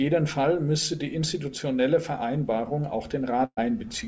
jeden Fall müsste die institutionelle Vereinbarung auch den Rat einbeziehen.